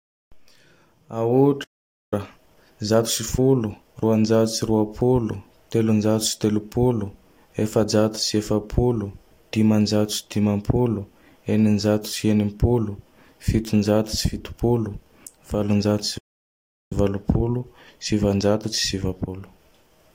Aotra, zato sy folo, roanjato sy roapolo, telonjato sy telopolo, efajato sy efapolo, dimanjato sy dimampolo, eninjato sy enimpolo, fitonjato sy fitopolo, valonjato sy valopolo, sivanjato sy sivapolo.